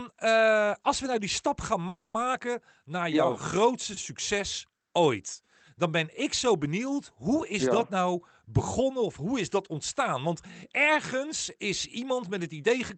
eh, als we nou die stap gaan maken naar jouw grootste succes ooit. Dan ben ik zo benieuwd, hoe is dat nou begonnen of hoe is dat ontstaan? Want ergens is iemand met het idee